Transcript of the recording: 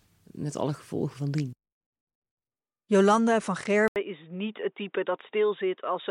met alle gevolgen van dien. Jolanda van Gerwe is niet het type dat stilzit als ze